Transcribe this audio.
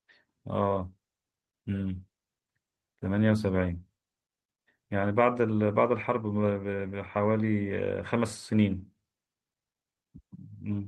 اه 78 يعني بعد ال... بعد الحرب ب- ب- بحوالي آه، خمس سنين مم.